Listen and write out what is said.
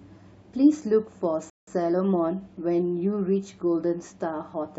please look for Salomon when you reach Golden Star Hotel